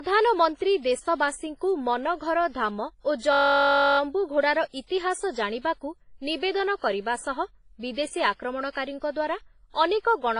ପ୍ରଧାନମନ୍ତ୍ରୀ ଦେଶବାସୀଙ୍କୁ ମନଘର ଧାମ ଓ ଜମ୍ବୁଘୋଡ଼ାର ଇତିହାସ ଜାଣିବାକୁ ନିବେଦନ କରିବା ସହ ବିଦେଶୀ ଆକ୍ରମଣକାରୀଙ୍କ ଦ୍ୱାରା ଅନେକ